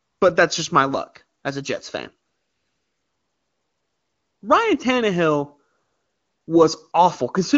but that's just my luck as a Jets fan. Ryan Tannehill was awful, considered